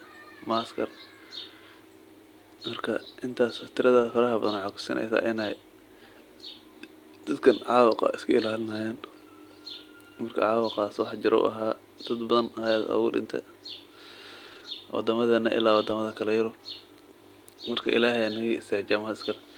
maskaaa mara intaasi tirada farabathan waxay kutusineysah enaya dadaka cudurka iskal ilalinihayin mara cawuqas wax jiroh ayu ahaa dad bathan Aya aad ugu dintay wadametha ila wadamathakil iya yurub marka islahay Aya naga istajiye ee maskar.